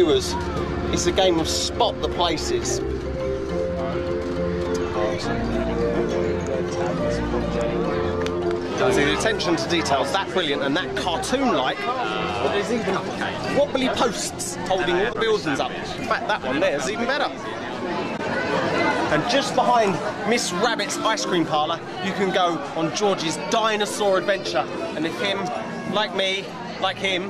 viewers, it's a game of spot the places does. the attention to detail is that brilliant and that cartoon-like. That even wobbly posts holding all the buildings up. In fact, that one there is even better. And just behind Miss Rabbit's ice cream parlour, you can go on George's dinosaur adventure. And if him, like me, like him,